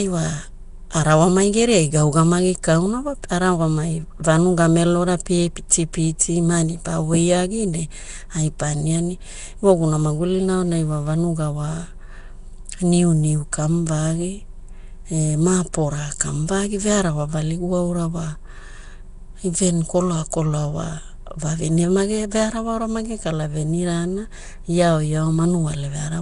wa arawamai geriai gaugaumagi kauna wa arawamai vanuga melora, pie pitipiti, ma'ani pa voi agi ne ai pa aniani. Ewaguna magulina aonai wa vanuga wa niuniu kamuvagi e ma'apora'a kamuvagi, vearawa valigu aura wa even koloa koloa wa vavine mage vearawao aura mage kala venirana, iaoiao manuale vearawa